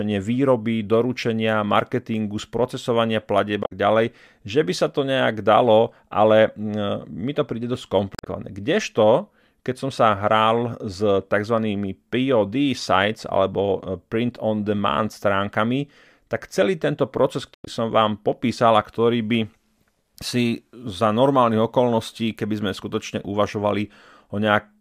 výroby, doručenia, marketingu, sprocesovania platieb tak ďalej, že by sa to nejak dalo, ale mm, e, mi to príde dosť komplikované. Kdežto, keď som sa hral s tzv. POD sites alebo e, print on demand stránkami, tak celý tento proces, ktorý som vám popísal a ktorý by si za normálnych okolností, keby sme skutočne uvažovali o nejak